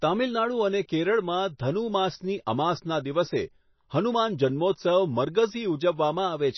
તમિલનાડુ અને કેરળમાં, ધનુ માસની અમાસના દિવસે હનુમાન જન્મોત્સવ મરગઝી ઉજવવામાં આવે